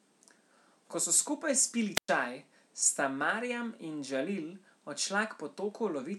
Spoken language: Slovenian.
Ko so skupaj spili čaj, sta Marjam in Džalil odšla k potoku lovit